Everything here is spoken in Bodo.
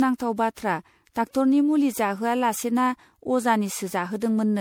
दुखुनांथाव बाथ्रा डाक्टरनि मुलि जाहोआ लासेना अजानिसो जाहोदोंमोननो.